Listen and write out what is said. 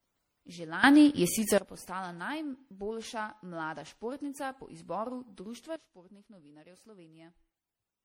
Že lani je sicer postala najboljša mlada športnica po izboru Društva športnih novinarjev Slovenije.